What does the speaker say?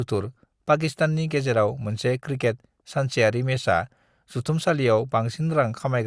पाकिस्ताननि गेजेराव मोनसे क्रिकेटनि सानसेयारि मैचआ जुथुमसालियाव बांसिन रां खामायग्रा